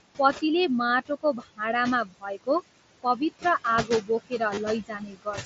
पतिले माटोको भाँडामा भएको पवित्र आगो बोकेर लैजाने